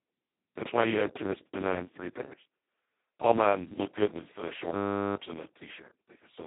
That's why you have two, th- and I have three pairs. All mine look good with uh, shorts and a t-shirt because so